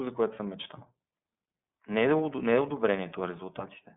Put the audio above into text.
за което съм мечтал. Не е, не е одобрението, а резултатите.